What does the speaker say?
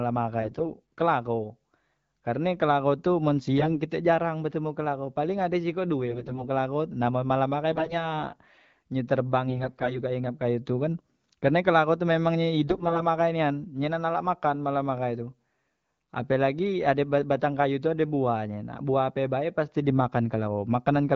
malam ahai tu kelagho karne kelagho tu men siang kite jarang betemu kelagho paling ade sikok due betemu kelagho nah men malam ahai banyak nye terbang hinggap kayu ke ye ngapai itu kan karne kelagho memang nye hidup malam ahai nian nye nak lak makan malam ahai tu, apelagi ade batang kayu te ade buah nye nak buah ape bae pasti di makan kelagho makanan